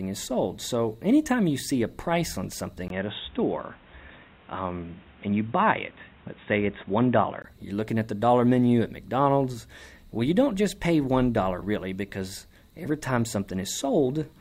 is sold. So anytime you see a price on something at a store um, and you buy it, let's say it's $1, you're looking at the dollar menu at McDonald's. Well, you don't just pay $1 really because every time something is sold,